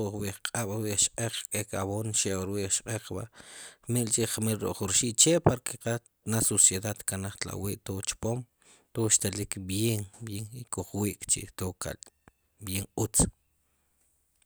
tod wu rwiqb'aq wu rwiq xk'eq ke'k avon xe wu rwi qxk'en njel k'chi qmel ruk ju rxilche' para ke qa nad suciedad tkanaj tlawi tod chpom tod xtelik vien vien kujwik chi' tod kalidad tod vien utz